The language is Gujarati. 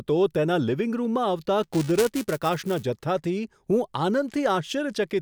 હતો તેના લિવિંગ રૂમમાં આવતા કુદરતી પ્રકાશના જથ્થાથી હું આનંદથી આશ્ચર્યચકિત